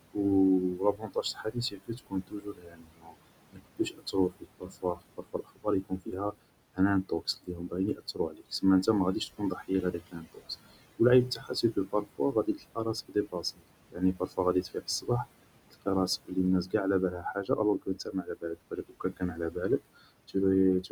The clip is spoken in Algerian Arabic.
و لافونطاج تاع هادي سيكو تكون توجور هاني جونغ مايقدروش ياترة فيك, بارفوا خاطش بارفوا الاخبار يكون فيها ان انتوكس لي راهم باغيين ياترو عليك, سما نتا ما غاديش تكون ضحية لهاداك لانتوكس, و العيب تاعها سيكو بارفوا غادي تلقا راسك ديباسي, يعني بارفوا غادي تفيق الصبح تلقا راسك بلي ناس قاع علابالها حاجة الور كو نتا ماعلبالكش, بالاك و كان كان علابالك تو اوري, تو